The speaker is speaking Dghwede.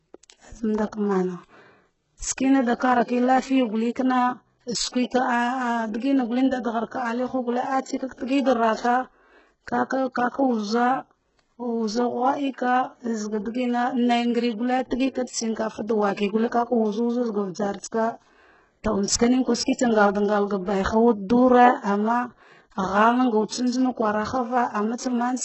azmand kamana skena da karika lifiya gate kana suke aaah giding kana sudarghaka atehugulle, katse ta gida ratho vaka wura wura ghideka zaga dagina naingare gute, tagitsa da shinkafa da wake gute ka wuzu wuza ujartsaka to shireme kew shiketsa ngalda ghal buha wude dure, ama ngalna ngawude tsasare kwara amma tsaman